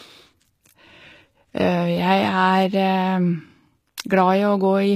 Jeg er glad i å gå i